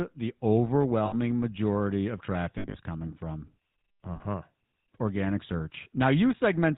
the overwhelming majority of traffic is coming from? Uh-huh. Organic search. Now you segment